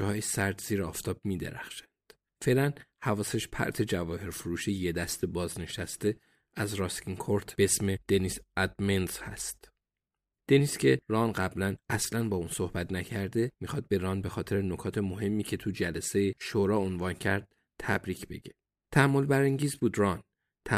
سرد زیر آفتاب می درخشند. فعلا حواسش پرت جواهر فروش یه دست باز نشسته از راسکین کورت به اسم دنیس ادمنز هست. دنیس که ران قبلا اصلا با اون صحبت نکرده میخواد به ران به خاطر نکات مهمی که تو جلسه شورا عنوان کرد تبریک بگه. تعمل برانگیز بود ران.